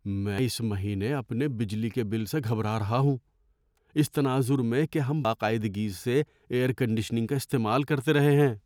میں اس مہینے اپنے بجلی کے بل سے گھبرا رہا ہوں، اس تناظر میں کہ ہم باقاعدگی سے ایئر کنڈیشننگ کا استعمال کرتے رہے ہیں۔